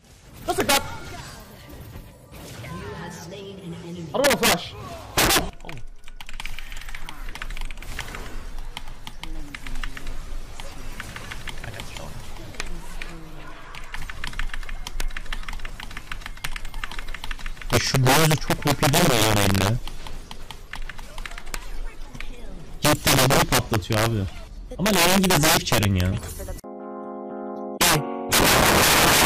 Just like that! I don't want to flash. E şu Guinzo çok OP değil mi ya Vayne'de? Git de W patlatıyor abi. Ama lane'inki de zayıf çarın ya. Yeah. I got one grand in my